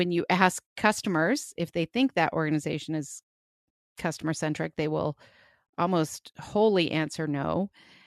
you ask customers if they think that organization is customer centric, they will almost wholly answer no.